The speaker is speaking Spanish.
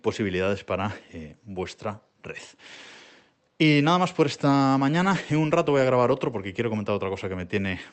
posibilidades para eh, vuestra red. Y nada más por esta mañana. En un rato voy a grabar otro porque quiero comentar otra cosa que me tiene